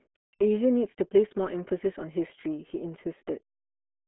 asia needs to place more emphasis on history he insisted